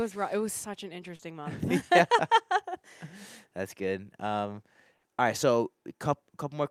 was rough. it was such an interesting month. That's good. Um, all right, so a couple, couple more